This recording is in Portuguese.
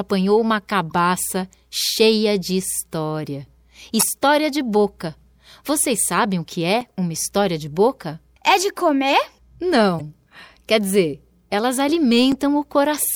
apanhou uma cabaça cheia de história. História de boca. Vocês sabem o que é uma história de boca? É de comer? Não. Quer dizer, elas alimentam o coração.